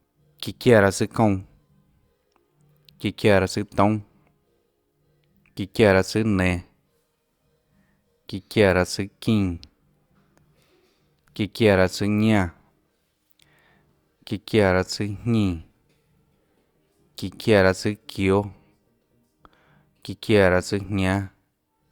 çíã çiáã raâ tsùâ kounã, çíã çiáã raâ tsùâ toúnâ, çíã çiáã raâ tsùâ nenå, çíã çiáã raâ tsùâ çínã, çíã çiáã raâtsùâ ñánã çíã çiáã raâ tsùâ jñínã çíã çiáã raâ tsùâ çióâ, çiáã raâ tsùâjñánâ.